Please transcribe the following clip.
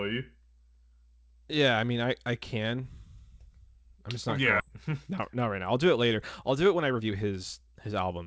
yeah i mean i i can i'm just not yeah. not not right now i'll do it later i'll do it when i review his his album